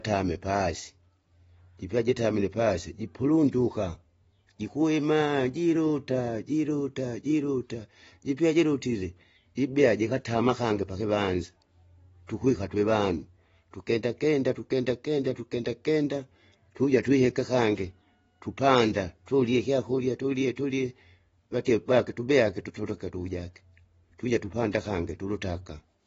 jingatame pasi, jipya jitamile pasi jipulunduka, jikwima jiluta jiluta jiluta, jipya jilutile ndibea jikatama kangi pakivanza, tukwika twevandu, tukendakenda tukndakenda tukendakenda! tuja twiheka kangi, tupanda turye ikyakurya turye turye. Vatie baki tubyake tutotoke tujake, tuja tupanda kangi tulutaka.